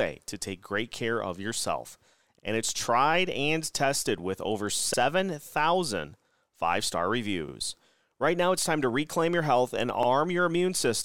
day to take great care of yourself. And it's tried and tested with over 7,000 five star reviews. Right now, it's time to reclaim your health and arm your immune system